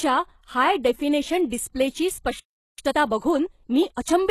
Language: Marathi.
हाय डेफिनेशन डिस्प्लेची स्पष्टता बघून मी अचंबित